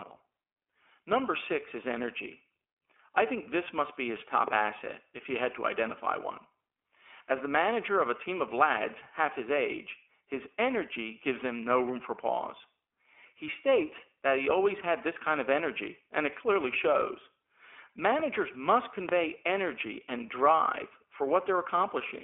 model. Number six is energy. I think this must be his top asset if you had to identify one. As the manager of a team of lads half his age, his energy gives them no room for pause. He states that he always had this kind of energy, and it clearly shows. Managers must convey energy and drive for what they're accomplishing.